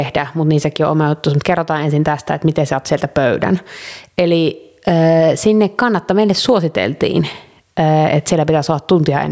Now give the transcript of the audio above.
tehdä, mutta niissäkin on oma juttu. Mutta kerrotaan ensin tästä, että miten saat sieltä pöydän. Eli sinne kannattaa, meille suositeltiin, että siellä pitäisi olla tuntia